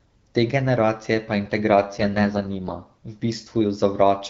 Te generacije pa integracija ne zanima, v bistvu jo zavrača.